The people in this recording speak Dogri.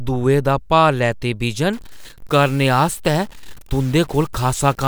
दुए दा भार लैते बिजन करने आस्तै तुंʼदे कोल खासा